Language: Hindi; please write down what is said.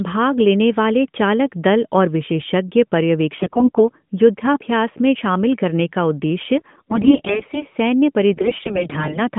भाग लेने वाले चालक दल और विशेषज्ञ पर्यवेक्षकों को युद्धाभ्यास में शामिल करने का उद्देश्य उन्हें ऐसे सैन्य परिदृश्य में ढालना